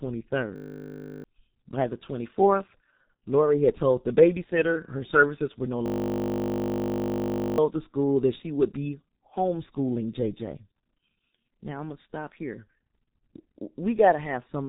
23rd. By the 24th, Lori had told the babysitter her services were no told the school that she would be homeschooling JJ. Now, I'm going to stop here. We got to have some